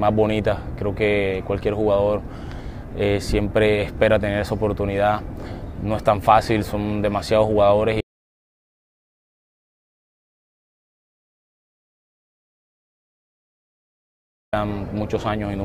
más bonitas. Creo que cualquier jugador eh, siempre espera tener esa oportunidad. No es tan fácil, son demasiados jugadores juegan muchos años y